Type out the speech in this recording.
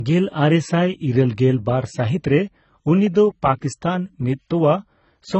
ᱜᱮᱞᱟᱨᱮᱥᱟᱭ ᱤᱨᱟᱹᱞᱜᱮᱞ ᱵᱟᱨ ᱥᱟᱹᱦᱤᱛ ᱨᱮ, ᱩᱱᱤ ᱫᱚ ᱯᱟᱠᱤᱥᱛᱟᱱ ᱢᱤᱫ ᱛᱚᱣᱟ